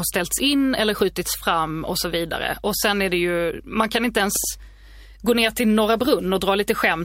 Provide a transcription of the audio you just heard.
har ställts in eller skjutits fram och så vidare. Och sen är det ju, man kan inte ens gå ner till Norra Brunn och dra lite skämt